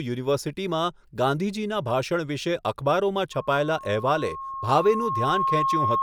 યુનિવર્સિટીમાં ગાંધીજીના ભાષણ વિશે અખબારોમાં છપાયેલા અહેવાલે ભાવેનું ધ્યાન ખેંચ્યું